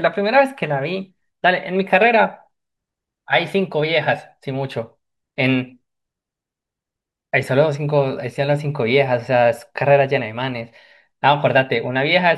la primera vez que la vi. Dale, en mi carrera hay cinco viejas, sí mucho. En, hay solo cinco, hay solo cinco viejas, o sea, es carrera llena de manes. Ah, acordate, una vieja es